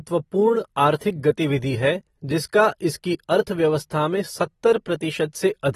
महत्वपूर्ण आर्थिक गतिविधि है जिसका इसकी अर्थव्यवस्था में सत्तर प्रतिशत से